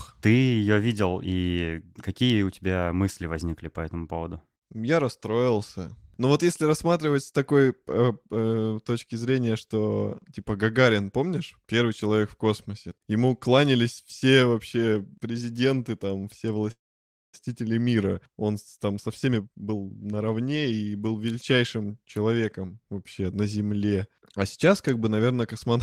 Ты ее видел, и какие у тебя мысли возникли по этому поводу? Я расстроился. Но ну вот если рассматривать с такой э, э, точки зрения, что типа Гагарин, помнишь, первый человек в космосе, ему кланялись все вообще президенты, там, все властители мира. Он там со всеми был наравне и был величайшим человеком вообще на Земле. А сейчас, как бы, наверное, космон...